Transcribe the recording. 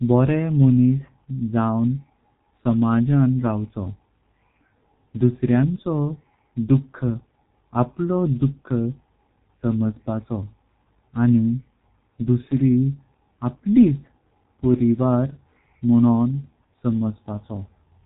बोरेम मनिस जावन समाजान रवचो दुसऱ्यांचो। दुख अपलो दुख समाजपाचो आनी दुसरी आपलीच परिवार मुनों समाजपाचो।